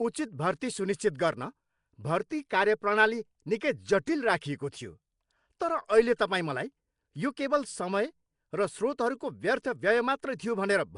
उचित भर्तीका लागि सुनिश्चित गर्न भर्ति कार्यप्रणाली निकै जटिल राखिएको थियो, तर अहिले तपाईँ मलाई यो केवल समय र स्रोतहरूको व्यर्थ व्यय मात्रै थियो भनेर